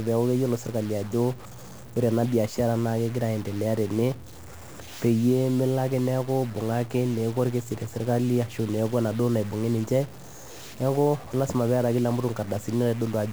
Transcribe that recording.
peeku keyiolo sirkali ajo ore ena biashara naa kegira aiendelea tene peyie melo ake neeku ibung'aki neeku orkesi te sirkali ashu neeku enaduo naibung'i ninche neeku lasima peeta kila mtu nkardasini naitodolu ajo